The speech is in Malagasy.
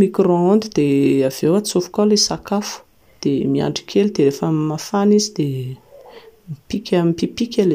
micro-onde dia avy eo atsofoka ao ilay sakafo dia miandry kely dia rehefa mafana izy dia mipipika ilay